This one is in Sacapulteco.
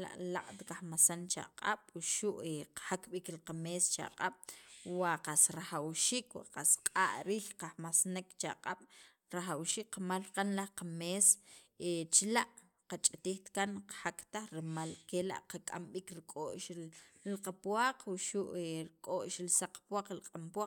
la' laaq't kajmasin chaq'ab' wuxu' qajak b'iik li qamees chaq'ab', wa qas rajawxiik wa qas q'a' riij kajmasnek chaq'ab' rajawxiik qamal kaan laj qamees chila' qajak taj rimal kela' qak'am b'iik rik'o'x li qapuwaq wuxu' rik'o'x li saq puwaq, li q'an puwaq